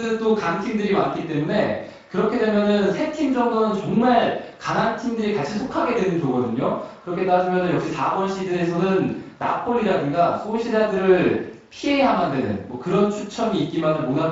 또 강팀들이 많기 때문에 그렇게 되면은 세 팀 정도는 정말 강한 팀들이 같이 속하게 되는 조거든요. 그렇게 따지면은 역시 4번 시즌에서는 나폴리라든가 소시다드를 피해야만 되는 뭐 그런 추첨이 있기만을 모나코에서